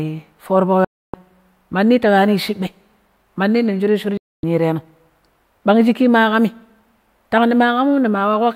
ywanim mandi ta ywani shuɓai mandi nda shurani shurji yireno bangshiki makami tang nima ƙamum nima